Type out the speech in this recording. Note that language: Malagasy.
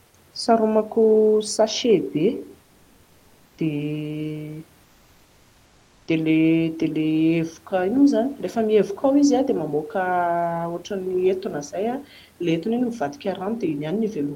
Saromako sachet be, dia ilay hevoka inona moa izany rehefa mihevoka ao izy dia mamoaka ohatran'ny entona izay dia ilay entona iny mivadika rano dia iny ihany no hivelomany